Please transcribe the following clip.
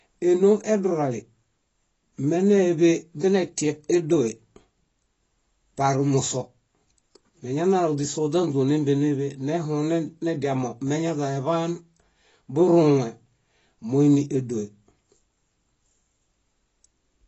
Énoo edurali, méneḃe menetiṗ édoe par muso. Meñanalo źiso źánźuon némbeneḃe, nehũ nediamo. Meñadiaeḃaan burũẽ, móiniedoe.